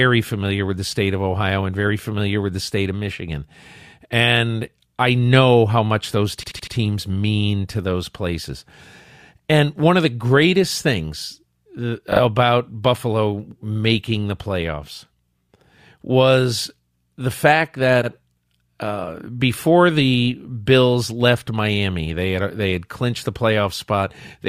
familiar with the state of Ohio and very familiar with the state of Michigan. And I know how much those teams mean to those places. And one of the greatest things uh, about Buffalo making the playoffs was the fact that uh, before the Bills left Miami, they had they had clinched the playoff spot. They